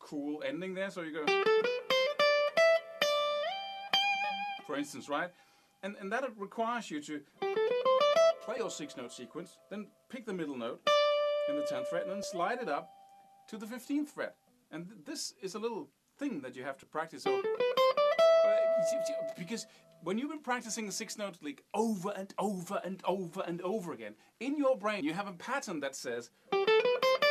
cool ending there, so you go... For instance, right? And, and that requires you to play your six note sequence, then pick the middle note in the 10th fret and then slide it up to the 15th fret. And th this is a little thing that you have to practice over because when you've been practicing the six note lick over and over and over and over again, in your brain you have a pattern that says,